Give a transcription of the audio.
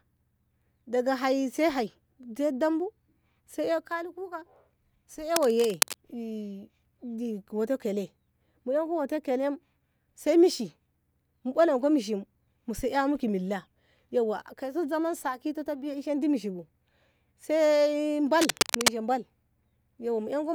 daga hai sai hai sai dambu sai kalikuka sai e woiye e boto kele mun yanko boti kelem sai mishi mu ƙanko mishi mu se ƙanmu ki milla yauwa kaiso zaman sakito ko ta biya a ishedi mishi bu sai bal mu ishe bal yauwa mu ɗanko